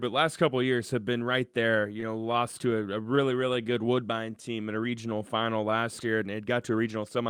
but last couple years have been right there. You know, lost to a, a, really, really good Woodbine team in a regional final last year, and it got to a regional semifinal